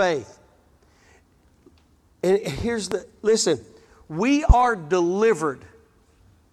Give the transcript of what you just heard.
faith. And here's the listen, we are delivered